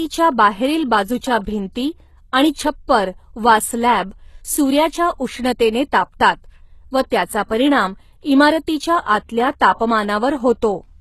बाहेरील बाजूच्या भिंती आणि छप्पर वा स्लॅब सूर्याच्या उष्णतेने तापतात व त्याचा परिणाम इमारतीच्या आतल्या तापमानावर होतो.